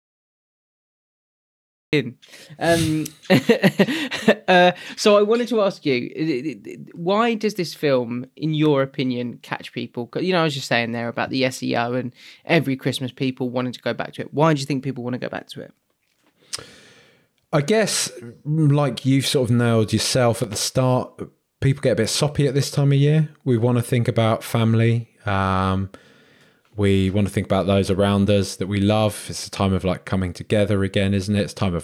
in. Um, uh, so I wanted to ask you, why does this film, in your opinion, catch people? You know, I was just saying there about the SEO and every Christmas people wanting to go back to it. Why do you think people want to go back to it? I guess, mm, like you've sort of nailed yourself at the start, people get a bit soppy at this time of year. We want to think about family. Um, we want to think about those around us that we love. It's a time of like coming together again, isn't it? It's time of